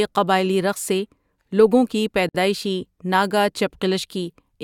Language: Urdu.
قبائلی رقص سے لوگوں کی پیدائشی ناگا چپقلش کی